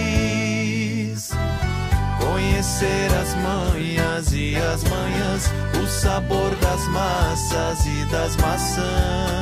feliz. Conhecer as manhas e as manhãs, o sabor das massas e das maçãs